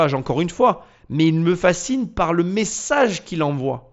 encore une fois, mais il me fascine par le message qu'il envoie.